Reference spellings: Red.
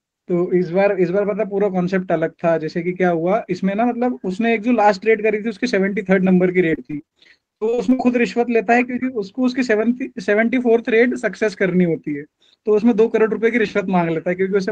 तो इस बार इस बार पता पूरा कॉन्सेप्ट अलग था जैसे कि क्या हुआ इसमें ना मतलब उसने एक जो लास्ट रेड करी थी उसके सेवेंटी थर्ड नंबर की रेड थी तो वो उसमें खुद रिश्वत लेता है क्योंकि उसको उसके seventy seventy fourth raid success करनी होती है तो उसमें दो करोड़ रुपए की रिश्वत मांग लेता है क्योंकि उसे